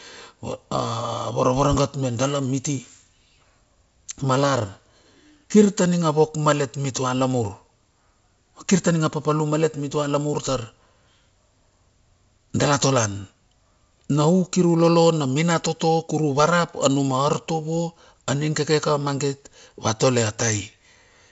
vara varagat me dala miti malar, kirta ninga wok malet mitua lamur, kirta ninga papalum malet mitua lamur tar dala tolan. Na u kir u lolo na minatoto, kiru varap anum artovo, aning keke ka mangit va tole atai.